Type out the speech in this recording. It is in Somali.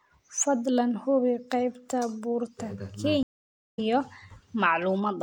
fadlan hubi qaybta buurta kenya iyo macluumaadka